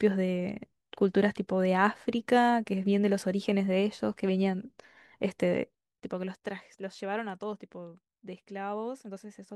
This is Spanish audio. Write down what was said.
de culturas tipo de África, que es bien de los orígenes de ellos, que venían, este, tipo que los trajes, los llevaron a todos tipo de esclavos, entonces eso